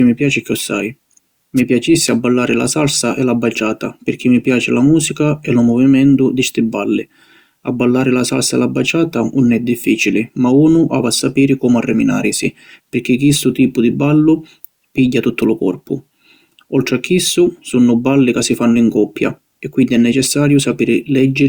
mi piaci chiossai. Mi piacissi abballari la Salsa e la Bachata pirchì mi piaci la musica e lu movimentu di ‘sti balli. Abballari la Salsa e la Bachata ‘un è difficili ma unu havi a sapiri comu arriminarisi, pirchì chissu tipu di ballu pigghia tuttu lu corpu. Oltri a chissu, sunnu balli ca si fannu in coppia e quindi è necessariu sapiri “leggiri”